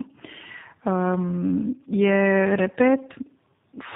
Um, e, repet,